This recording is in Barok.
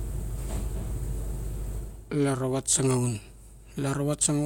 laravat sangaun laravat sangaun